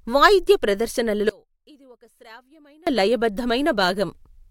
వాయిద్య ప్రదర్శనలలో, లయ బద్ధమైన భాగం.